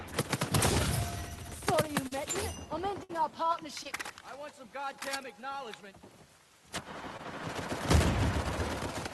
I want some goddamn acknowledgement.